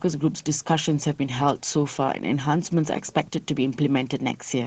groups discussions have been held so far and enhancements are expected to be implemented next year